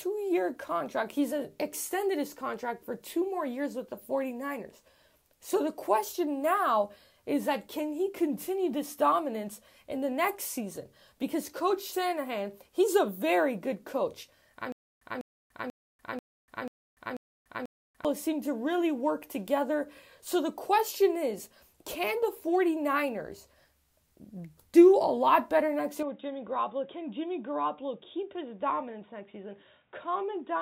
year contract. He's extended his contract for two more years with the 49ers. So the question now is that can he continue this dominance in the next season? Because Coach Shanahan, he's a very good coach. I seem to really work together. So the question is can the 49ers do a lot better next year with Jimmy Garoppolo? Can Jimmy Garoppolo keep his dominance next season? Comment down